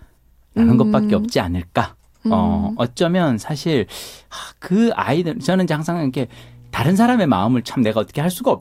라는 음. 것밖에 없지 않을까. 어, 음. 어, 어쩌면 사실 그 아이들 저는 항상 이렇게 다른 사람의 마음을 참 내가 어떻게 할 수가